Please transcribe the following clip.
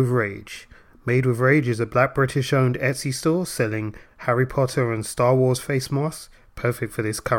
Rage. Made with Rage is a black British owned Etsy store selling Harry Potter and Star Wars face masks, perfect for this current